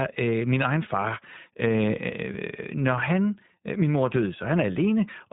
øh, min egen far. Øh, øh når han, øh, min mor døde, så han er alene,